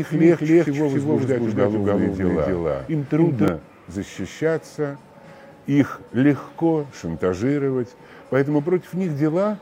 них легче всего возбуждать уголовные дела. Им трудно защищаться, их легко шантажировать, поэтому против них дела